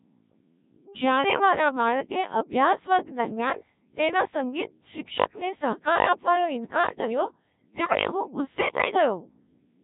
જ્યારે મારા બાળકે અભ્યાસ વર્ગ દરમિયાન તેના સંગીત શિક્ષકને સહકાર આપવાનો ઇન્કાર કર્યો, ત્યારે હું ગુસ્સે થઈ ગયો.